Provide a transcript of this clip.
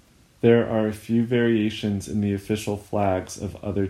There are a few variations in the official flags of other